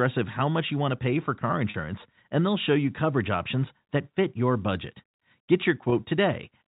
Progressive how much you want to pay for car insurance, and they'll show you coverage options that fit your budget. Get your quote today